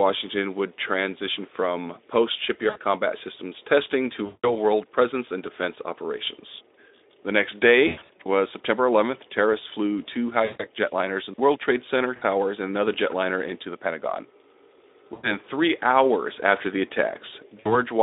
Washington would transition from post shipyard combat systems testing to world presence and defense operations. The next day was September 11th. Terrorists flew two hijacked jetliners, the World Trade Center towers, and another jetliner into the Pentagon. Within three hours after the attacks, George